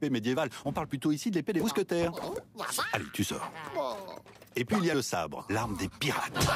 l'épée médiévale. On parle plutôt ici de l'épée des mousquetaires. Allez, tu sors. Et puis il y a le sabre, l'arme des pirates.